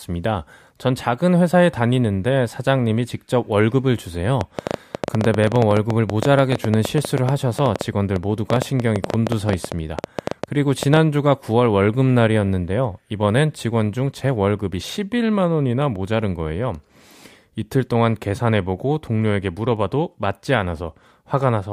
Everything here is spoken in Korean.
전 작은 회사에 다니는데 사장님이 직접 월급을 주세요. 근데 매번 월급을 모자라게 주는 실수를 하셔서 직원들 모두가 신경이 곤두서 있습니다. 그리고 지난주가 9월 월급날이었는데요. 이번엔 직원 중 제 월급이 11만 원이나 모자른 거예요. 이틀 동안 계산해보고 동료에게 물어봐도 맞지 않아서 화가 나서